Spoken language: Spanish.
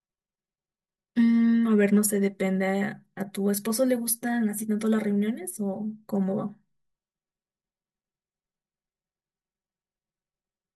Mm, a ver, no sé, depende. ¿A tu esposo le gustan así tanto las reuniones o cómo va?